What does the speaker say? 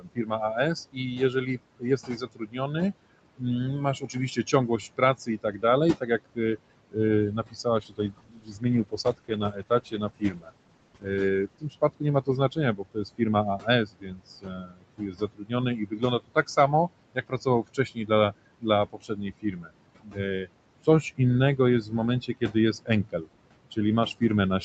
firma AS i jeżeli jesteś zatrudniony, mm, masz oczywiście ciągłość pracy i tak dalej, tak jak e, e, napisałaś tutaj, zmienił posadkę na etacie na firmę. W tym przypadku nie ma to znaczenia, bo to jest firma AS, więc tu jest zatrudniony i wygląda to tak samo, jak pracował wcześniej dla, dla poprzedniej firmy. Mhm. Coś innego jest w momencie, kiedy jest Enkel czyli masz firmę na siebie,